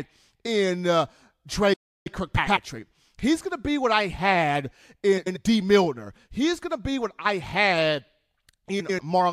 in uh, Dre Kirkpatrick. He's going to be what I had in Dee Milliner. He's going to be what I had in Marlon